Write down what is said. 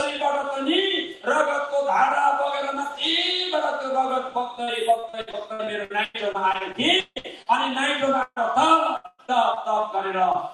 शरीरबाट नि रगतको धारा बगेर माथिबाट त्यो रगत बग्दै बग्दै बग्दै मेरो नाइटोमा आयो कि अनि नाइटोमा आएर त तप तप गरेर